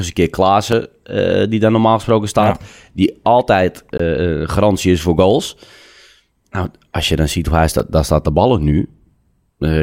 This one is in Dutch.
eens een keer Klaassen, eh, die daar normaal gesproken staat. Die altijd eh, garantie is voor goals. Nou, als je dan ziet hoe hij staat, daar staat de ballen nu.